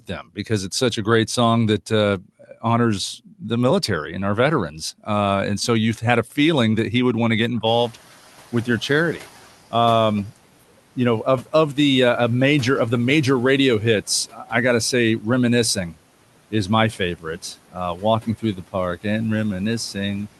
them because it's such a great song that uh, honors the military and our veterans. Uh, and so you had a feeling that he would want to get involved with your charity. Um, you know, of of the uh, major of the major radio hits, I got to say, reminiscing is my favorite. Uh, walking through the park and reminiscing.